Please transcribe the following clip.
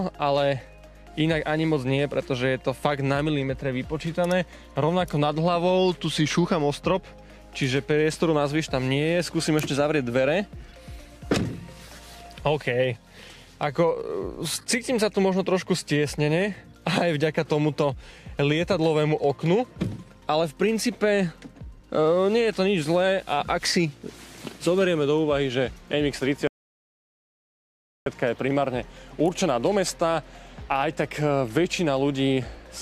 ale inak ani moc nie, pretože je to fakt na milimetre vypočítané. Rovnako nad hlavou, tu si šúcham o strop, čiže priestoru na zvyš tam nie je. Skúsim ešte zavrieť dvere. OK. Ako, e, cítim sa tu možno trošku stiesnene, aj vďaka tomuto lietadlovému oknu, ale v princípe e, nie je to nič zlé a ak si zoberieme do úvahy, že MX-30 je primárne určená do mesta a aj tak e, väčšina ľudí